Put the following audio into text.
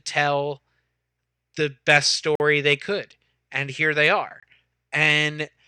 tell the best story they could. And here they are. And